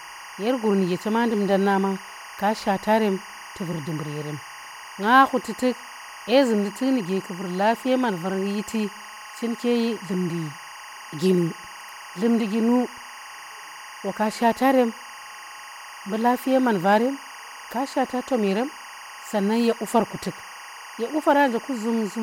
yer gur nu ge chema ndumndan na ma, ka shata rem tu vur dumbur yerem, nga khuti tuk, dye zumndi tuk nu ge kuvur lafiye man vaar yiiti chin ke dlumndi ginu, dlumandi ginu waka shatarem mbu lafiye man vaarem, ka shata tom yerem sannan ye qufar kutuk kye qufara nje ku zum